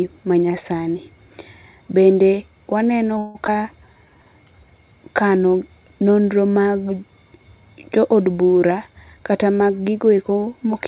ma nyasani. Bende waneno ka kano nonro mag jo od bura kata mag gigo eko mokel